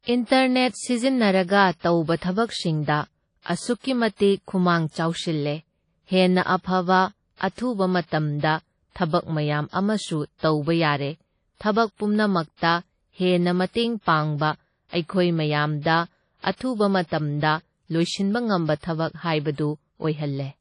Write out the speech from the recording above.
Internet ꯁꯤꯖꯤꯟꯅꯔꯒ ꯇꯧꯕ ꯊꯕꯛꯁꯤꯡꯗ ꯑꯁꯨꯛꯀꯤ ꯃꯇꯤꯛ ꯈꯨꯃꯥꯡ ꯆꯥꯎꯁꯤꯜꯂꯦ, ꯍꯦꯟꯅ ꯑꯐꯕ ꯑꯊꯨꯕ ꯃꯇꯝꯗ ꯊꯕꯛ ꯃꯌꯥꯝ ꯑꯃꯁꯨ ꯇꯧꯕ ꯌꯥꯔꯦ, ꯊꯕꯛ ꯄꯨꯝꯅꯃꯛꯇ ꯍꯦꯟꯅ ꯃꯇꯦꯡ ꯄꯥꯡꯕ ꯑꯩꯈꯣꯏ ꯃꯌꯥꯝꯗ ꯑꯊꯨꯕ ꯃꯇꯝꯗ ꯂꯣꯏꯁꯤꯟꯕ ꯉꯝꯕ ꯊꯕꯛ ꯍꯥꯏꯕꯗꯨ ꯑꯣꯏꯍꯜꯂꯦ꯫